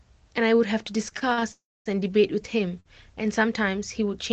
and I would have to discuss and debate with him and sometimes he would